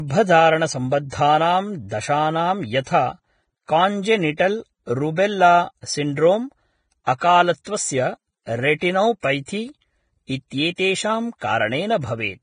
गर्भधारणसम्बद्धानां दशानां यथा congenital rubella syndrome, अकालत्वस्य रेटिनोपैथी, इत्येतेषां कारणेन भवेत्।